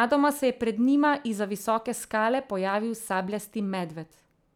Nenadoma se je pred njima izza visoke skale pojavil sabljasti medved.